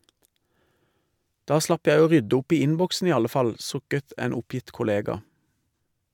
Da slapp jeg å rydde opp i innboksen i alle fall, sukket en oppgitt kollega.